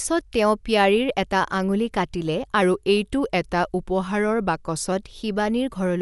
তেওঁ প্যাৰীৰ এটা আঙুলি কাটিলে আৰু এইটো এটা উপহাৰৰ বাকচত শিৱানীৰ ঘৰলৈ